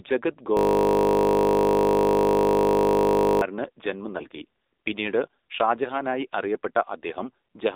ജഗത് രാജകുമാരന് ജന്മം നൽകി, പിന്നീട് ഷാജഹാനായി അറിയപ്പെട്ട അദ്ദേഹം